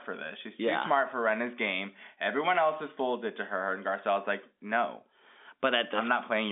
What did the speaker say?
for this. She's yeah. too smart for Rinna's game. Everyone else is folded to her, and Garcelle's like, no. But at this, I'm not playing